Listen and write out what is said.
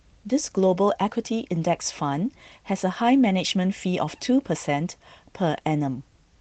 this global equity index fund has A high management fee of two percent per annum